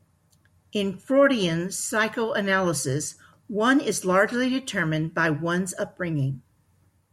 In Freudian psychoanalysis, one is largely determined by one's upbringing.